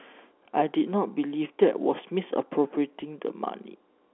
I did not believe that was misappropriating the money